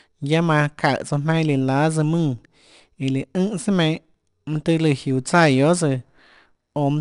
guiaã manã çaùhå tsouã jmaønâ lùã láâ tsouã mùnã iã lùã ùnhã sùà mienhâ tøhê lùã jiuå tsaíã guiohà tsøã oå mønâ